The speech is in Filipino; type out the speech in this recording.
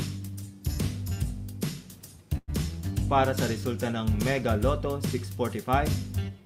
Para sa resulta ng Mega Lotto 645